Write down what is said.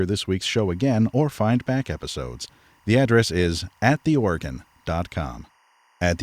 this week's show again or find back episodes. The address is attheorgan.com. At the